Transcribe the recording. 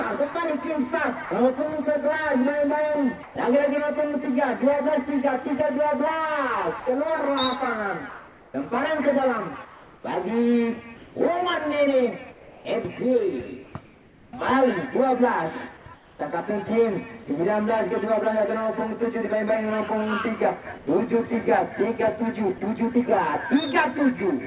kembali Kingstar maupun 11 main-main lagi-lagi dua 3 12 3 3 12 keluar lapangan lemparan ke dalam bagi Woman ini FG Bali 12 sang kapten tim 19 ke 12 107 dibayang-bayang 63 73 37 73 37